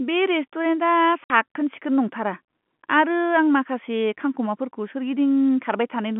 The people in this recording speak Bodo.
बे रेस्टुरेन्टआ साखोन सिखोन नंथारा आरो आं माखासे खांख'माफोरखौ सोरगिदिं खारबाय थानाय